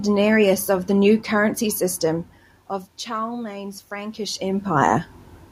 "denarius" of the new currency system of Charlemagne's Frankish Empire.